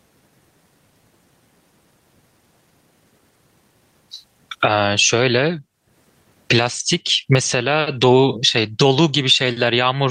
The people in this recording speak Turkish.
Ee, şöyle Plastik mesela doğu şey dolu gibi şeyler yağmur